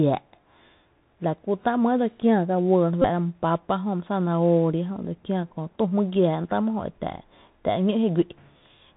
jiáá’ la kú tá’ mý e dse kiää ga wee my pápa jö my zanahoria jö dse kiáá kö tü jmi giaa ‘nɇɇ’ e tⱥⱥ’ ñó’ je güi’